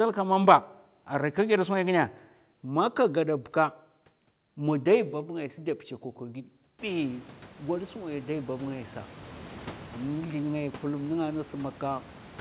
wandala a mba arai kè ghèd sungai gina maka gada bka mu dai bab ngaisa da pchèkwaka ghid bi gwad sungaya a dai bab ngai sa nzlèn ngai kullum nènga ngatis maka,